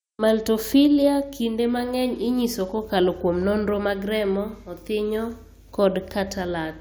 maltophilia) kinde mang'eny inyiso kokalo kuom nonoro mag remo, othinyo, kod/ kata lach.